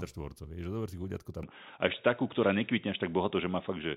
štvorcový. Že zober si chudiatko tam. A ešte takú, ktorá nekvitne až tak bohato, že má fakt, že